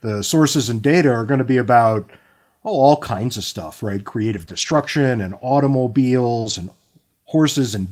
the sources and data are going to be about oh, all kinds of stuff, right? Creative destruction and automobiles and horses and